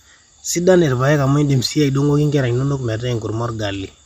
sidan irpaek amu iindim sii aidong'oki inkera inonok metaa enkurma orgali